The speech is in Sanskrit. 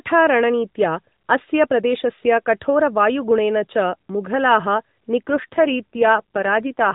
रणनीत्या, अस्य प्रदेशस्य कठोर वायुगुणेन च मुघलाः निकृष्टरीत्या पराजिताः